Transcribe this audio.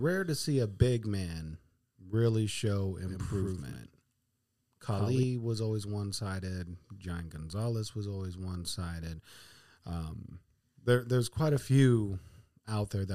rare to see a big man really show improvement. Khali was always one sided. Giant Gonzalez was always one sided. Um, there, there's quite a few out there that